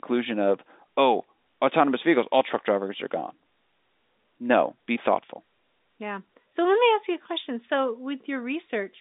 conclusion of, oh, autonomous vehicles, all truck drivers are gone. No, be thoughtful. Yeah. So let me ask you a question. So with your research,